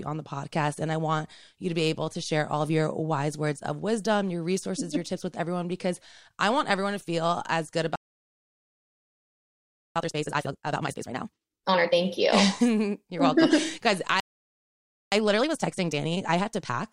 on the podcast. And I want you to be able to share all of your wise words of wisdom, your resources, your tips with everyone, because I want everyone to feel as good about their space as I feel about my space right now. Honored. Thank you. You're welcome. Guys, I literally was texting Dany. I had to pack